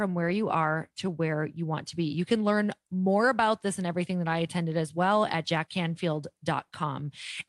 from where you are to where you want to be. You can learn more about this and everything that I attended as well at jackcanfield.com.